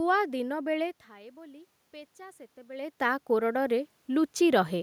କୁଆ ଦିନବେଳେ ଥାଏ ବୋଲି, ପେଚା ସେତେବେଳେ ତା କୋରଡ଼ରେ ଲୁଚି ରହେ ।